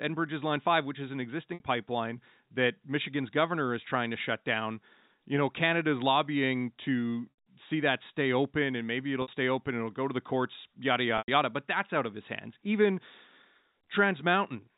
Enbridge's Line 5, which is an existing pipeline that Michigan's governor is trying to shut down. You know, Canada's lobbying to see that stay open and maybe it'll stay open and it'll go to the courts, yada, yada, yada. But that's out of his hands. Even Trans Mountain,